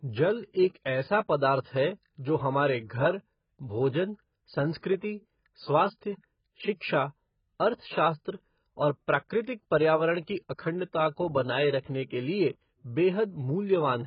जल एक ऐसा पदार्थ है, जो हमारे घर, भोजन, संस्कृति, स्वास्थ्य, शिक्षा, अर्थशास्त्र और प्राकृतिक पर्यावरण की अखंडता को बनाए रखने के लिए बेहद मूल्यवान